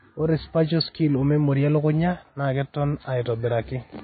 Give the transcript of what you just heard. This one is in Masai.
ore spatial skill o memory elukunya naa keton aitobiraki.